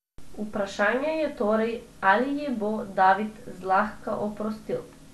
Vprašanje je torej, ali ji bo David zlahka oprostil.